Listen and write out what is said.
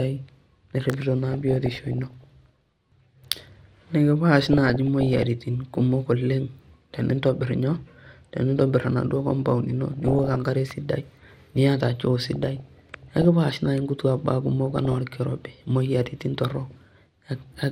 niripito biotisho ino nikipash moyiaritin tenintobir esidai niok enkare sidai niata shoo sidai akipash nkutu anaa orkirobi moyiaritin torok.